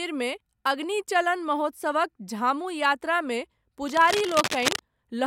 अग्नि चलन महोत्सवक झामु यात्रामे, पुजारीलोकनि,